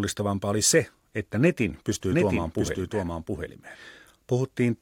mullistavampaa oli se, että netin pystyy tuomaan puhelimeen. Puhuttiin